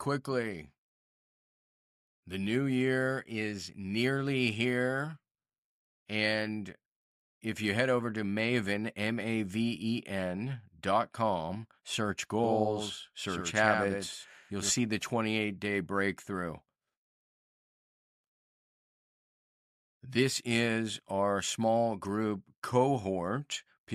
quickly. The new year is nearly here. And if you head over to Maven, M A V E N dot com, search goals, search habits, you'll see the 28 day breakthrough. This is our small group cohort.